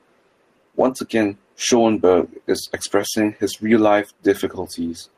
Once again, Schoenberg is expressing his real life difficulties.